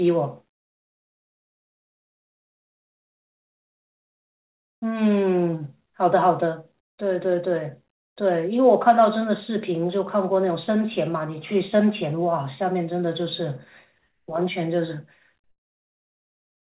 哦。嗯，好的，好的，对对对对，因为我看到真的视频，就看过那种深潜嘛，你去深潜，哇，下面真的就是完全就是，